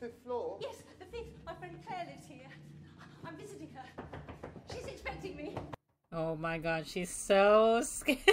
fifth floor? Yes, the fifth. My friend Claire lives here. I'm visiting her. She's expecting me. Oh my god, she's so scared.